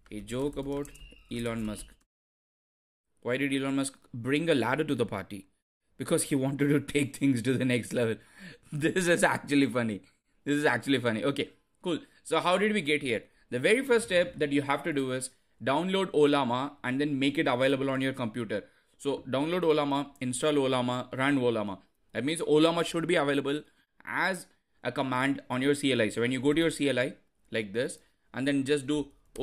a joke about Elon Musk. Why did Elon Musk bring a ladder to the party? Because he wanted to take things to the next level. This is actually funny. This is actually funny. Okay, cool. So, how did we get here? The very first step that you have to do is download Ollama and then make it available on your computer. So, download Ollama, install Ollama, run Ollama. That means Ollama should be available as a command on your CLI. So, when you go to your CLI like this, and then just do